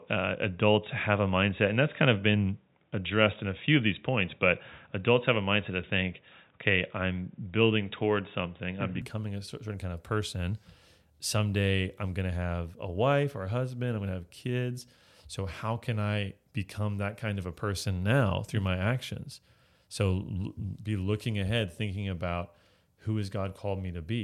uh, adults have a mindset, and that's kind of been addressed in a few of these points, but adults have a mindset to think, okay, I'm building towards something, mm-hmm. I'm becoming a certain kind of person. Someday I'm going to have a wife or a husband, I'm going to have kids. So, how can I become that kind of a person now through my actions? So, l- be looking ahead, thinking about who has God called me to be